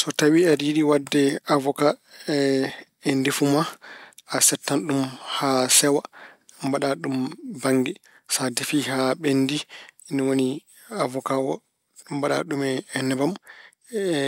So tawi aɗa yiɗi waɗde awoka e- e ndefu ma, settan ɗum haa sewa, mbaɗa ɗum bannge. Sa defii haa ɓenndi, ni woni awoka o, mbaɗa ɗum e nebbam.